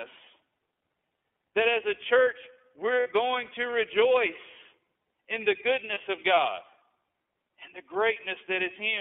us that as a church, we're going to rejoice in the goodness of God and the greatness that is Him.